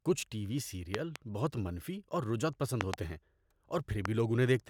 کچھ ٹی وی سیریل بہت منفی اور رجعت پسند ہوتے ہیں اور پھر بھی لوگ انہیں دیکھتے